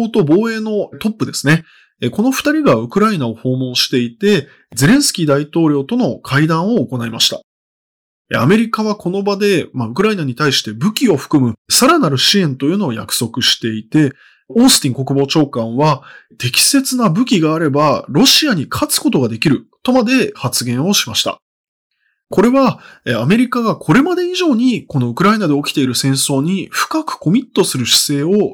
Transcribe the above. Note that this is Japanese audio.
と防衛のトップですね。この二人がウクライナを訪問していて、ゼレンスキー大統領との会談を行いました。アメリカはこの場で、まあ、ウクライナに対して武器を含むさらなる支援というのを約束していて、オースティン国防長官は適切な武器があればロシアに勝つことができるとまで発言をしました。これはアメリカがこれまで以上にこのウクライナで起きている戦争に深くコミットする姿勢を